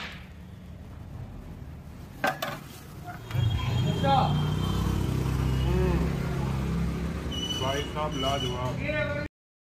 Stop. अच्छा। साहब लाजवाब